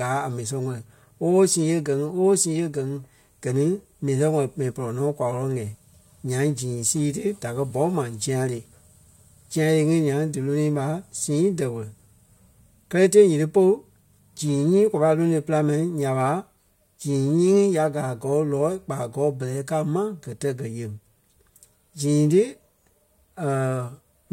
gáa a mii sɛŋ wɛli. Ooo sîi ee gɛ ŋí ooo sîi ee gɛ. Gɛ ni mii sɛŋ wɛli mɛni pɔlɔ nɔ ɓe kwa wɔ́lɔ ɣɛɛ. Nyaŋ zîi sii ti da kɛ́ bɔ̂ŋ ma zîa-lee. Zîa-lee ŋí nyaŋ dílônii ɓa sii dɛwɔlɔ. Kɛlɛ tée nyiti polu, zîi nyii kwa pâi lóno e pîlaŋ ma nya ɓa zîi nyii ya gaa kɔɔ lɔɔ̂i kpa gɔɔ bɛrɛ gaŋ ma gɛ tɛ̀ gɛ yeŋ. Zîi ti